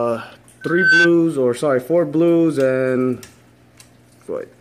three blues or sorry four blues and what,